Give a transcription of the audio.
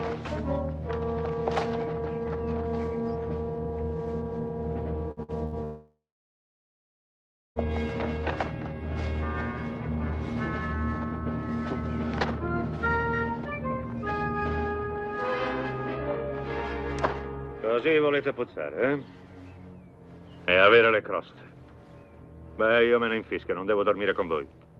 Così volete pozzare, eh? E avere le croste. Beh, io me ne infischio, non devo dormire con voi.